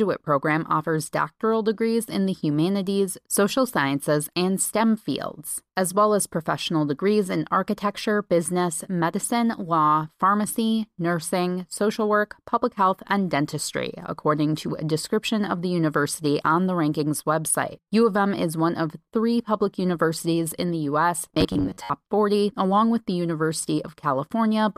program offers doctoral degrees in the humanities, social sciences, and STEM fields as well as professional degrees in architecture, business, medicine, law, pharmacy, nursing, social work, public health, and dentistry, according to a description of the university on the rankings website. U of M is one of three public universities in the U.S., making the top 40, along with the University of California,